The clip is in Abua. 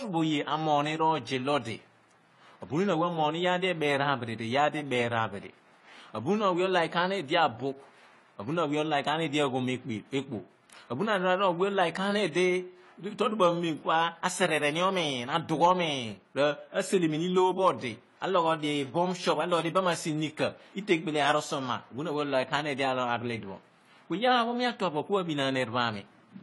trobo oye amoogh roozo ilo di abunun awe omoogh iyaar di ebe er a- an nyodi ri iyaar di/iber aan bidi abunun awe olike ahnir di abugh abunun awe olike ahnir di aghom ekpo abunun awe olike ahnir di toro bo amem ku asevere ni omiin adugh omiin, toro amem aselemi to ni loor pho odi awghodian bum short, short nicker ite kpele arusuoma, abuniin awe o like ahnir di arol idipho ku iyaar pho mi atuan bu ku aphin anir pho ami